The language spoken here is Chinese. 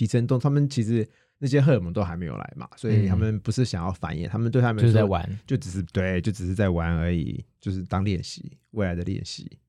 乘动，他们其实那些荷尔蒙都还没有来嘛，所以他们不是想要繁衍，他们对他们就是在玩，就只是对，就只是在玩而已，就是当练习未来的练习。